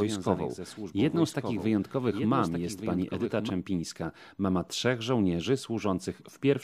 związanych ze służbą wojskową. Jedną z takich wyjątkowych mam jest pani Edyta Czempińska, mama trzech żołnierzy służących w pierwszej